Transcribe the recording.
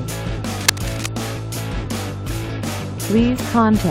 Please contact